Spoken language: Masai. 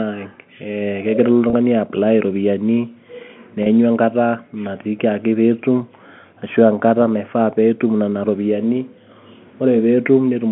kelo oltung'ani apply iropiyiani neeny enkata, naiteki ajo ketum, ashu enkata naifaa pee etum nena ropiyiani. ore pee etum